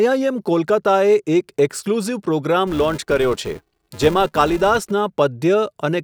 IIM કોલકતાએ એક exclusive programme launch કર્યો છે, જેમાં કાલિદાસના પધ્ય અને